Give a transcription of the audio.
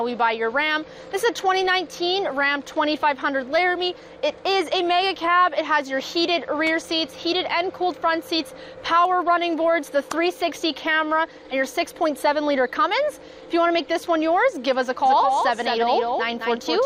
we buy your Ram. This is a 2019 Ram 2500 Laramie. It is a mega cab. It has your heated rear seats, heated and cooled front seats, power running boards, the 360 camera, and your 6.7 liter Cummins. If you wanna make this one yours, give us a call, 780-942-3629.